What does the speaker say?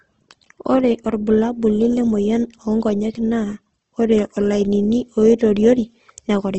Ore olbulabulli lemoyian oonkonyek naa ore lainini oitoriori nekorinya.